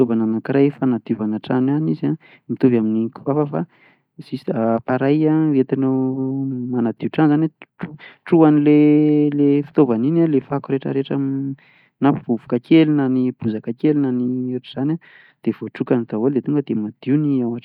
fitaovana anakiray fanadiovana trano ihany izy an, mitovy amin'ny kofafa fa justa appareil hoentinao manadio trano izany an, trohan'ilay le fitaovana iny ilay fako rehetrarehetra na vovoka kely na bozaka kely na ny otran'izany an, dia voatrokany daholo dia tonga dia madio ny ao